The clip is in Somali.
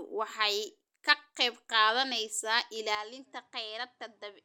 waxay ka qayb qaadanaysaa ilaalinta khayraadka